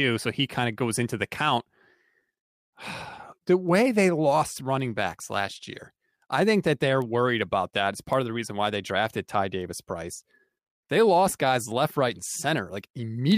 do, so he kind of goes into the count. the way they lost running backs last year I think that they're worried about that. It's part of the reason why they drafted Ty Davis Price. They lost guys left, right, and center like immediately.